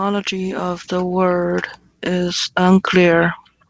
of the word is unclear.